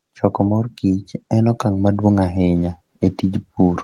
Choko mor kich en okang' maduong' ahinya e tij pur.